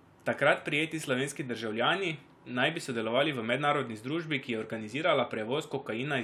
Takrat prijeti slovenski državljani naj bi sodelovali v mednarodni združbi, ki je organizirala prevoz kokaina